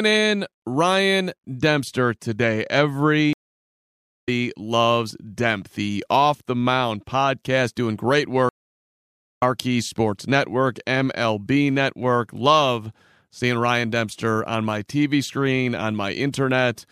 in Ryan Dempster today. Everybody loves Demp, the Off the Mound podcast, doing great work Marquee Sports Network, MLB Network. Love seeing Ryan Dempster on my TV screen, on my internet,